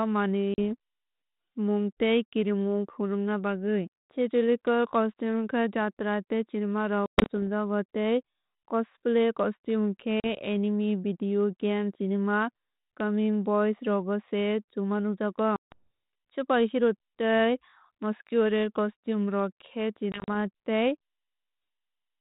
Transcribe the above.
munwuimung tei kirimung funukna bagwui. Theatrical costume khe jatra tei cinema rogo chumjago tei cosplay costume khe anime video game cinema comic boi rogo se chuma nukjago. Superhero tei masquerade costume rok khe cinema tei